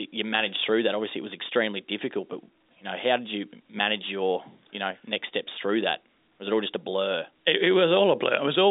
you manage through that? Obviously, it was extremely difficult, but you know how did you manage your you know next steps through that? Was it all just a blur? It, it was all a blur. It was all